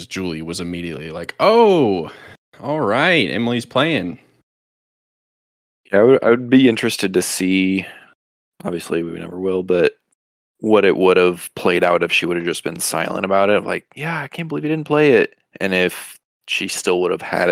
Julie was immediately like, Oh, all right, Emily's playing. Yeah, I would, I would be interested to see Obviously, we never will, but what it would have played out if she would have just been silent about it, like, yeah, I can't believe you didn't play it, and if she still would have had